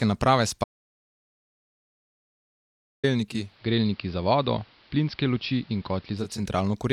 naprave spadajo grelniki, grelniki za vodo, plinske luči in kotli za centralno